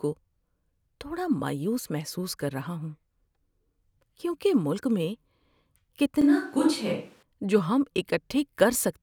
کو تھوڑا مایوس محسوس کر رہا ہوں کیونکہ ملک میں کتنا کچھ ہے جو ہم اکٹھے کر سکتے